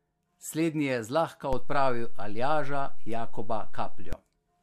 Slednji je zlahka odpravil Aljaža Jakoba Kapljo.